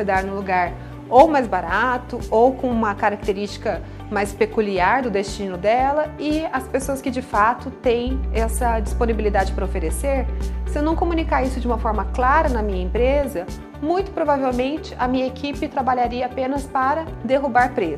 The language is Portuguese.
hospedar no lugar ou mais barato ou com uma característica mais peculiar do destino dela e as pessoas que de fato têm essa disponibilidade para oferecer, se eu não comunicar isso de uma forma clara na minha empresa, muito provavelmente a minha equipe trabalharia apenas para derrubar